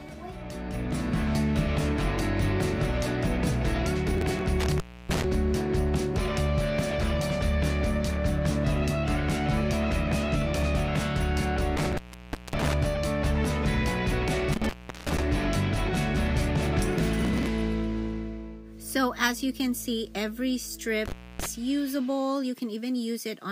As you can see, every strip is usable. You can even use it on